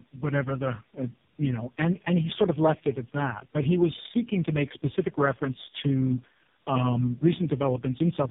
whatever the uh, you know, and and he sort of left it at that. But he was seeking to make specific reference to um, recent developments in South